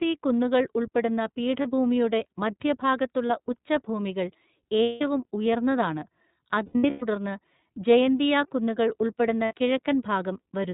കുന്നുകൾ ഉൾപ്പെടുന്ന പീഠഭൂമിയുടെ മധ്യഭാഗത്തുള്ള ഉച്ചഭൂമികള്‍ ഏറ്റവും ഉയർന്നതാണ്; അതിനെ തുടർന്ന് ജയന്തിയാ കുന്നുകൾ ഉൾപ്പെടുന്ന കിഴക്കൻ ഭാഗം വരുന്നു.